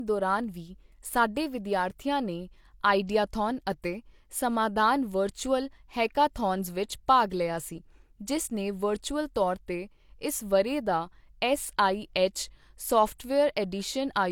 ਦੌਰਾਨ ਵੀ ਸਾਡੇ ਵਿਦਿਆਰਥੀਆਂ ਨੇ ਆਈਡੀਆਥੋਨ ਅਤੇ ਸਮਾਧਾਨ ਵਰਚੁਅਲ ਹੈਕਾਥੌਨਜ਼ ਵਿੱਚ ਭਾਗ ਲਿਆ ਸੀ, ਜਿਸ ਨੇ ਵਰਚੁਅਲ ਤੌਰ ਤੇ ਇਸ ਵਰ੍ਹੇ ਦਾ ਐੱਸਆਈਐੱਚ ਸੌਫ਼ਟਵੇਅਰ ਐਡੀਸ਼ਨ